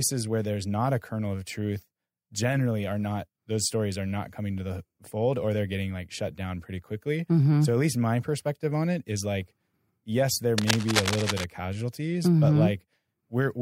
places where there's not a kernel of truth generally are not those stories are not coming to the fold or they're getting like shut down pretty quickly. Mm-hmm. So at least my perspective on it is like yes, there may be a little bit of casualties, mm-hmm. but like we're